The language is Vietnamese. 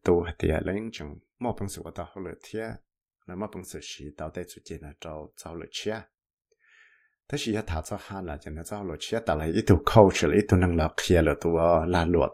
tu hay thia lấy những chừng mà cũng sửa quá ta hậu lử thia lại mà cũng sửa chỉ đau tại chú chỉ năng trâu trâu lử chia thế chỉ thả cho han là chỉ năng trâu lử chia tại lại ít tu coach là ít tu năng lực thia lử tu ờ, là lửa